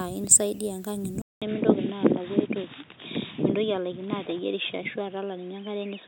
is isaidia enkang ino naa mintoki naa alayu ai toki ateyierisho ashu enkare